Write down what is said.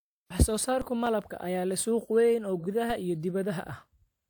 Wax soo saarka malabka ayaa leh suuq weyn oo gudaha iyo dibadda ah.